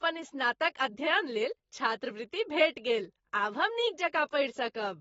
अपन स्नातक अध्ययन लेल छात्रवृत्ति भेटि गेल। आब हम नीक जकाँ पढ़ि सकब।